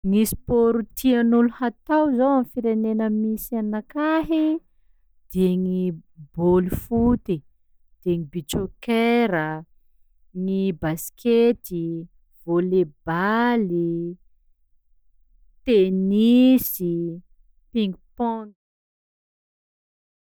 Gny sport tian'olo hatao zao amy firenena misy anakahy de gny bôly foty, de ny beach soccer a, ny baskety, volley-bally, tenisy, ping pong regny.